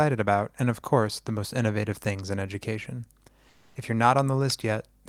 excited about, and of course, the most innovative things in education. If you're not on the list yet,